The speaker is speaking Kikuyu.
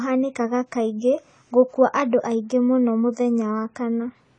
ũhanikaga kaingĩ gũkuua andũ aingĩ mũno mũthenya wa kana.